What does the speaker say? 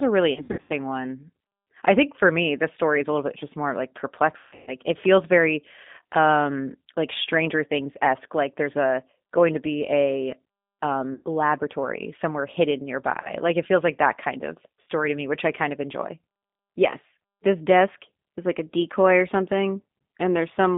a really interesting one. I think for me, this story is a little bit just more like perplexing. Like it feels very um like Stranger Things esque. Like there's a going to be a um laboratory somewhere hidden nearby. Like it feels like that kind of story to me, which I kind of enjoy. Yes. This desk is like a decoy or something, and there's some